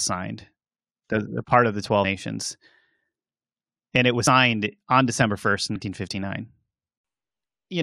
signed the, the, part of the Twelve Nations, and it was signed on December first, nineteen fifty nine. You